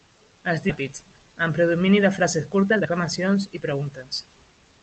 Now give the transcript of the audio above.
Els ràpids, amb predomini de frases curtes, d'exclamacions i preguntes.